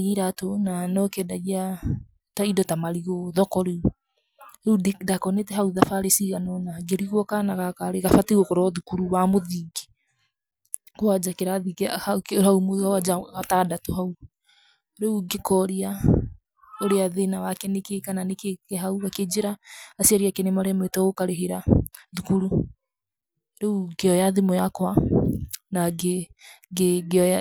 iratũ na nokendagia, ta indo ta marigũ thoko rĩu, rũ ndakonete hau thabarĩ ciganona, ngírigwo kana gaka rĩ, gabatiĩ gũkorwo thukuru wa mũthingi, kwanja kĩrathi kía hau hau mũgwanja gatandatũ hau, rĩu ngĩkoria ũrĩa thĩna wake nĩkĩ kana nĩkĩ ke hau, gakĩnjĩra aciari ake nĩmaremetwo gũkarĩhĩra, thukuru, rĩu ngĩoya thimũ yakwa, nangĩ, ngĩ ngĩ